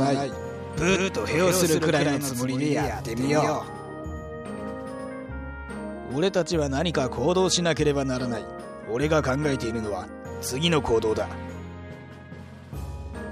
はないぶっとへをするくらいのつもりでやってみよう俺たちは何か行動しなければならない俺が考えているのは次の行動だ